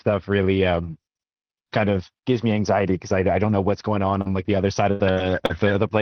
stuff really um, kind of gives me anxiety because I, I don't know what's going on on like the other side of the of the,